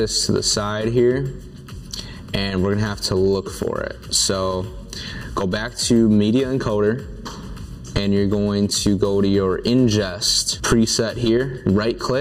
this to the side here, and we're gonna have to look for it. So go back to media encoder, and you're going to go to your ingest preset here, right